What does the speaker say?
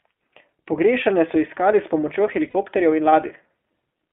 Pogrešane so iskali s pomočjo helikopterjev in ladij.